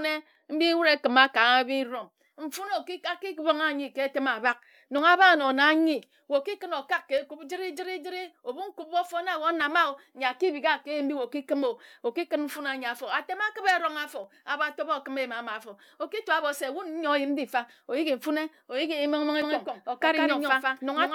mfine mbi wud ekima ka bi-rom mfuni oki anyi ke etim abak nong aba anor na nyi wae okikim okak ekub jif jid jid ebu nkud ofor na wae onama a nyi akibika kr ebi nyi okikim okikun mfuni anyi anor afor atwm akiba erong afor abatopa akim eyim ama afor okitor abor se wun nyor yim mbifa oyika mfune oyiki mmon mmon ikong okare nyor mfa nong atu